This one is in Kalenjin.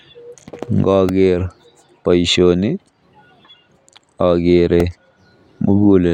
Nkoker boishoni okere muguleldo